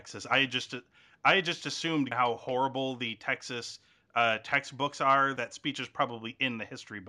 texas i just i just assumed how horrible the texas uh, textbooks are that speech is probably in the history